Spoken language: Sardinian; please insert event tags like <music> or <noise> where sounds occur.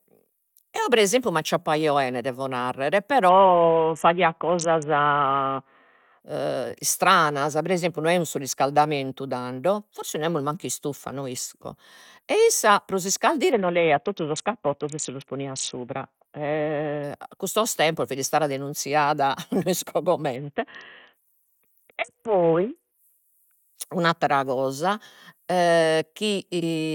eo pre esempiu m'acciappaio 'ene devo narrer però faghiat cosas <hesitation> istranas, per esempiu no aimus su riscaldamentu tando, forsis no aimus mancu istufa no isco, e issa pro s'iscardire nos leaiat totu sos cappottos e si los poniat supra, <hesitation> a custos tempos fit istada dennunziada <laughs> no isco comente, e poi un'attera cosa <hesitation> chi <hesitation>